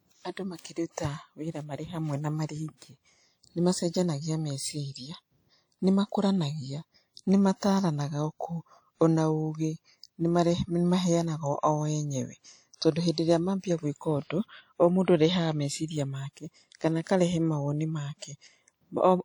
Andũ makĩruta wĩra marĩ hamwe na marĩ aingĩ nĩ macenjanagia meciria, nĩmakũranagia, nĩmataranaga ona ũgĩ nĩmaheanaga o enyewe tondũ hĩndĩ ĩrĩa maambia gwĩka ũndũ, o mũndũ arehaga meciria make kana akarehe mawoni make.